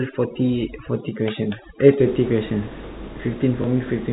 forty forty questions eh thirty questions fifteen from me fifteen